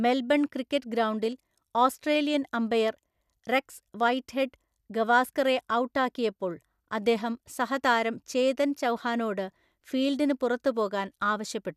Melbourne cricket ഗ്രൗണ്ടിൽ Australian umpire Rex Whitehead ഗവാസ്കറെ out ആക്കിയപ്പോൾ അദ്ദേഹം സഹതാരം ചേതൻ ചൗഹാനോട് ഫീൽഡിന് പുറത്ത് പോകാൻ ആവശ്യപ്പെട്ടു.